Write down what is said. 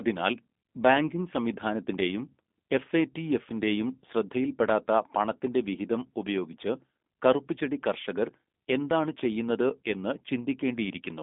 അതിനാൽ, ബാങ്കിംഗ് സംവിധാനത്തിന്റെയും എഫ്എടിഎഫിന്റെയും ശ്രദ്ധയിൽപ്പെടാത്ത പണത്തിന്റെ വിഹിതം ഉപയോഗിച്ച് കറുപ്പുചെടി കർഷകർ എന്താണ് ചെയ്യുന്നത് എന്ന് ചിന്തിക്കേണ്ടിയിരിക്കുന്നു.